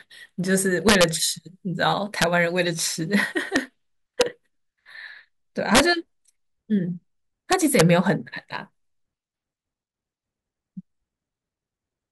你就是为了吃，你知道，台湾人为了吃，对啊他就嗯，他其实也没有很难啊，